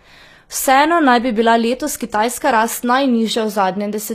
Vseeno naj bi bila letos kitajska rast najnižja v zadnjem